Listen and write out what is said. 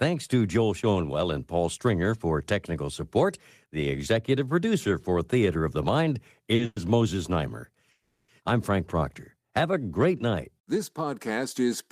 Thanks to Joel Schoenwell and Paul Stringer for technical support. The executive producer for Theater of the Mind is Moses Neimer. I'm Frank Proctor. Have a great night. This podcast is